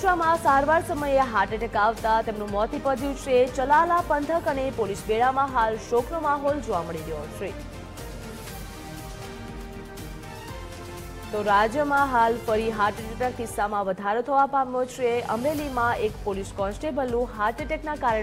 બગસરામાં સારવાર સમયે heart attack આવતા તેમનું મોત નીપજ્યું છે ચલાલા પંથક અને પોલીસ બેડામાં હાલ શોકનો માહોલ જોવા મળી રહ્યો છે તો રાજ્યમાં હાલ ફરી હાર્ટ એટેકના કિસ્સામાં વધારો થવા પામ્યો છે અમરેલીમાં એક પોલીસ કોન્સ્ટેબલનું હાર્ટ એટેકના કારણે